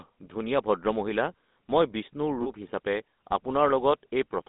ধুনীয়া ভদ্ৰমহিলা, মই বিষ্ণুৰ ৰূপ হিচাপে আপোনাৰ লগত এই